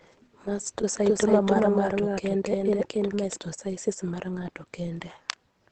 Mastocytoma mar ng'ato kende en kit mastocytosis mar ng'ato kende.